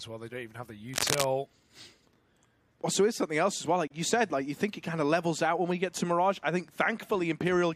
as well. They don't even have the util also is something else as well. Like you said, like you think it kind of levels out when we get to Mirage. I think thankfully Imperial are